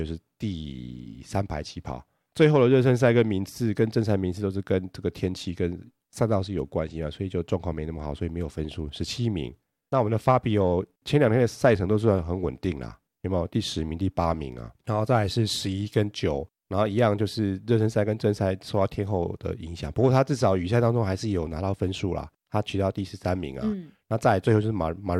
是第三排起跑。最后的热身赛跟名次跟正赛名次都是跟这个天气跟赛道是有关系啊，所以就状况没那么好，所以没有分数，十七名。那我们的 Fabio 前两天的赛程都是很稳定啦，有没有？第十名、第八名啊，然后再是十一跟九。然后一样就是热身赛跟正赛受到天后的影响，不过他至少雨赛当中还是有拿到分数啦，他取到第十三名啊。那再最后是玛玛